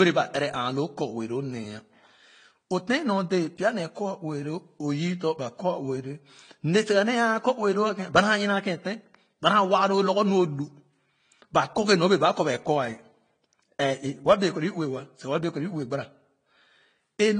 bɛrɛ ba ɛrɛ aa loo kɔ ue loo nee o tem nor dee pya nee kɔr ue loo o yii tɔ̃ ba kɔr ue loo ne siga nee a kɔ ue lo ken ba naa ina ken ten ba naa waa loo lorgor nu a lu ba kɔ ghe norbee ba kɔ bee ɛɛ é wa bee koro ue wa seh wa bee koro i-ue gbama é